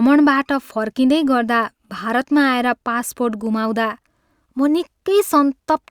भ्रमणबाट फर्किँदै गर्दा भारतमा आएर पासपोर्ट गुमाउँदा म निकै सन्तप्त